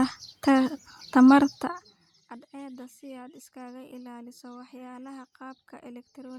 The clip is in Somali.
tamarta cadceedda si aad isaga ilaaliso waxyeelada qalabka elegtarooniga